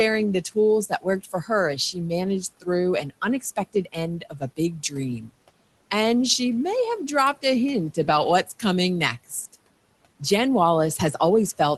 sharing the tools that worked for her as she managed through an unexpected end of a big dream. And she may have dropped a hint about what's coming next. Jen Wallace has always felt